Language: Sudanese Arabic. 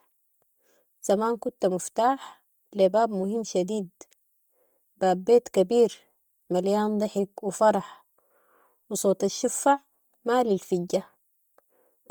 زمان كنت مفتاح لباب مهم شديد باب بيت كبير مليان ضحك وفرح وصوت الشفع مالي الفجة.